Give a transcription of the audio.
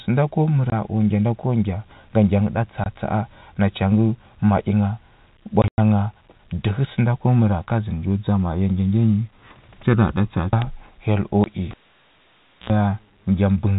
sənda ko məra o ngya nda ko ngya, ga ngya nghə ɗa tsa tsa a, nacha ngə ma i ngha, ɓwanya ngha, dəhə sənda ko məra ka zən njo dzama, ya nji nji nyi hyel o i, ya, ngya